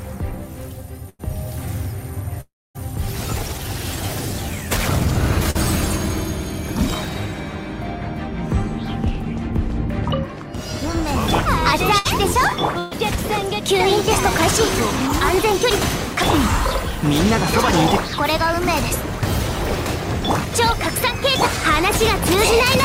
吸引テスト開始安全距離確認みんながそばにいてこれが運命です超拡散計画話が通じないな